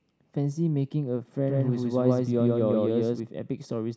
fancy making a friend who is wise beyond your years with epic stories